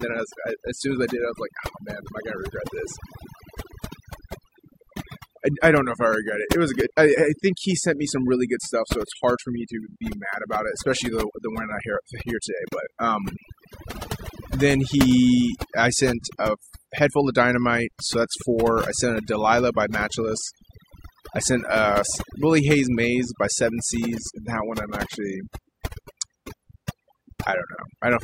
then as as soon as I did, I was like, oh man, am I gonna regret this? I, I don't know if I regret it. It was a good. I, I think he sent me some really good stuff, so it's hard for me to be mad about it, especially the the one I hear, hear today. But um, then he, I sent a f- head full of dynamite, so that's four. I sent a Delilah by Matchless. I sent a Willie Hayes Maze by Seven Seas, and that one I'm actually. I don't know. I don't